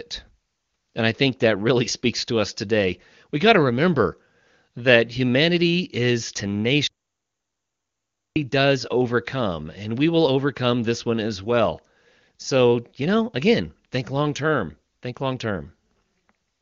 it. And I think that really speaks to us today. We got to remember that humanity is tenacious does overcome, and we will overcome this one as well. So, you know, again, think long term. Think long term.